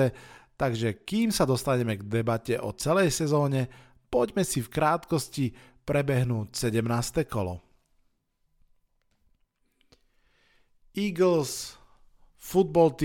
takže kým sa dostaneme k debate o celej sezóne, poďme si v krátkosti prebehnúť 17. kolo. Eagles Football